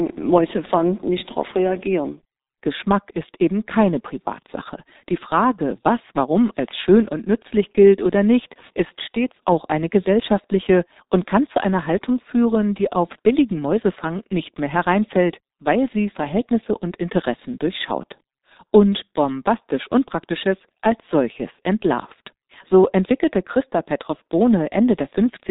Mäusefang nicht darauf reagieren. Geschmack ist eben keine Privatsache. Die Frage, was warum als schön und nützlich gilt oder nicht, ist stets auch eine gesellschaftliche und kann zu einer Haltung führen, die auf billigen Mäusefang nicht mehr hereinfällt, weil sie Verhältnisse und Interessen durchschaut und bombastisch Unpraktisches als solches entlarvt. So entwickelte Christa Petrov-Bohne Ende der 50er